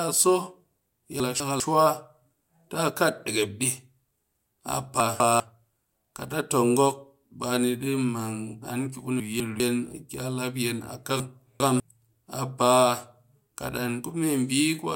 so yakal a shuwa ta kat ekep di, a paa kat a tong a gok, be ani di mang an ki ku ni luyen, a ki a lap yen, a kakam. A paa kat an ku mee mbi ku